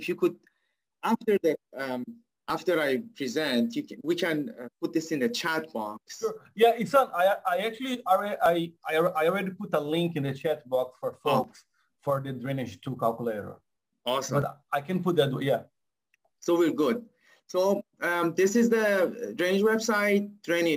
If you could, after the, um, after I present, you can, we can uh, put this in the chat box. Sure. Yeah, it's on. I, I actually I, I, I already put a link in the chat box for oh. folks. Oh for the drainage two calculator. Awesome. But I can put that, yeah. So we're good. So um, this is the drainage website, drainage